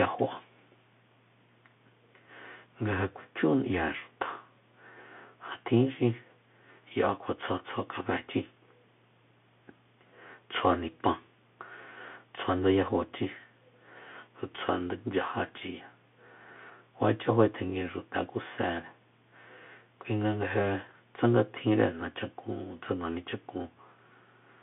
fa'a nga ja kjuichú ni'ya'e xuta ja tjin xi ya'a kjuatsjua ja tsjua kafechi tsjua nipan tsjua ndayajochi tsjua nchyajachiya kuacha fae tjenguire xuta kú séere kuinga nga ja tsanga tjinre nachakun tsa namichakun